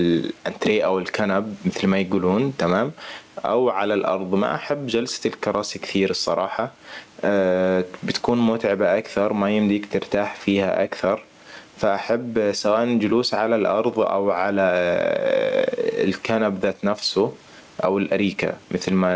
الأنتريه او الكنب مثل ما يقولون تمام أو على الأرض ما احب جلسة الكراسي كثير الصراحة. بتكون متعبة اكثر ما يمديك ترتاح فيها اكثر. فأحب سواء جلوس علي الأرض او علي الكنب ذات نفسه او علي الأريكه مثل